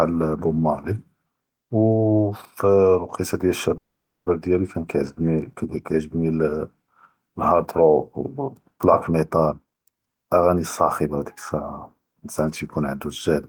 בומאדן, ו פלוואקיטה דיאל שבאב דיאלי כאן כיתע’ג’בני האלברו ו בלאק ניטה אלאגאני אלסאח’בה, הד’יק אלשעה, סעות כיקום ענדו אלג’הד